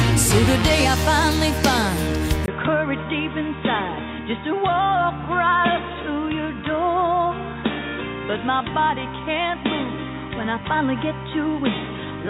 So I finally find the courage deep inside just to walk right up to your door. But my body can't move when I finally get to it